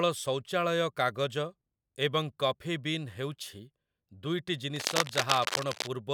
ଶୌଚାଳୟ କାଗଜ ଏବଂ କଫି ବିନ୍ ହେଉଛି ଦୁଇଟି ଜିନିଷ ଯାହା ଆପଣ ପୂର୍ବରୁ